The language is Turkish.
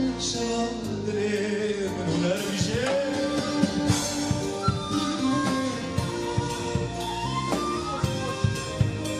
şaldırım şey Her